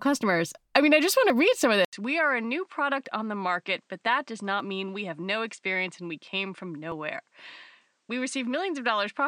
customers. I mean, I just want to read some of this. We are a new product on the market, but that does not mean we have no experience and we came from nowhere. We receive millions of dollars profit